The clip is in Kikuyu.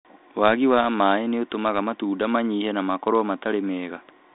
Wagi wa maai ni ũtamaga matunda manyihe na makorwo matarĩ mega